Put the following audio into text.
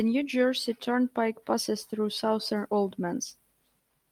New Jersey Turnpike passes through southern Oldmans.